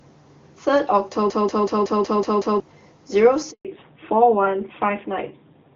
third October zero six four one five nine